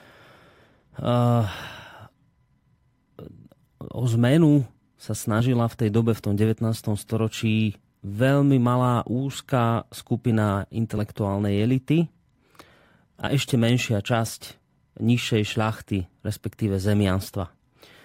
o zmenu sa snažila v tej dobe, v tom 19. storočí veľmi malá úzka skupina intelektuálnej elity, a ešte menšia časť nižšej šlachty, respektíve zemianstva.